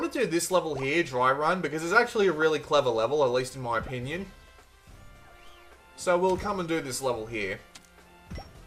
to do this level here, Dry Run, because it's actually a really clever level, at least in my opinion. So we'll come and do this level here.